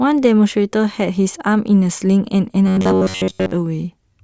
one demonstrator had his arm in A sling and another was stretchered away